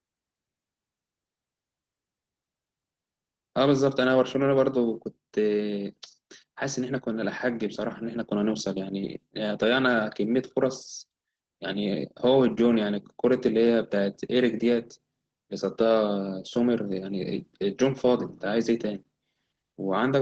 اه بالظبط انا برشلونه برضو كنت حاسس ان احنا كنا لحق بصراحه ان احنا كنا نوصل يعني يعني ضيعنا كميه فرص يعني هو الجون يعني كرة اللي هي بتاعت ايريك ديت اللي صدها سومر يعني الجون فاضي انت عايز ايه تاني وعندك